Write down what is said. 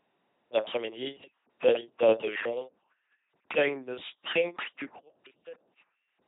L'après-midi, Thalita de Jong gagne le sprint du groupe de tête.